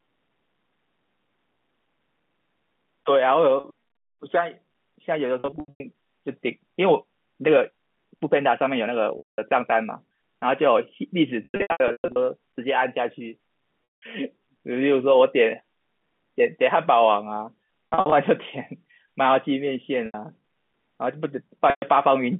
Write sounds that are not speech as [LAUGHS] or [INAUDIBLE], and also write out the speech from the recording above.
对啊，我有我现在现在有的时候固定就点，因为我那个 Foodpanda 上面有那个我的账单嘛，然后就有历史资料，我有时候都直接按下去，例如说我点点点汉堡王啊，然后不然就点 [LAUGHS] 麻辣鸡面线然后就不点，不然八方云